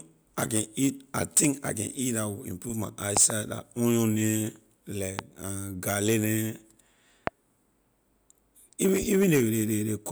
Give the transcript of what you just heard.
I can eat I think I can eat la will improve my eye sight la onion neh like garlic neh even even ley ley ley